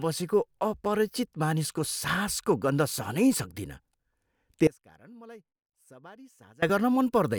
बसेको अपरिचित मानिसको सासको गन्ध सहनै सक्दिनँ, गर्न मन पर्दैन।